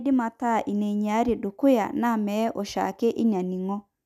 neidim aataa inainyiaari dukuya naa mee oshiake inaaning'o.